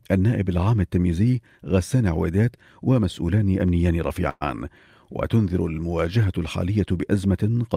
النائب العام التمييزي غسان عويدات ومسؤولان أمنيان رفيعان وتنذر المواجهة الحالية بأزمة